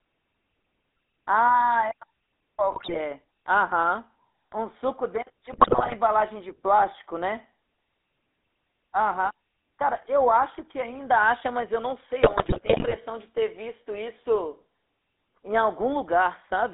ah, Qual que é? Aham. Um suco dentro, tipo de uma embalagem de plástico, né? Aham. Cara, eu acho que ainda acha, mas eu não sei onde. Eu tenho impressão de ter visto isso em algum lugar, sabe?